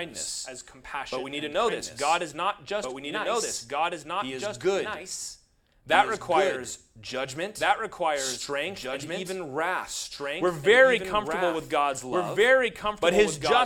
things as compassion and kindness. But we need to know this God is not just nice, He is good. That requires judgment, strength, and even wrath. We're very comfortable with God's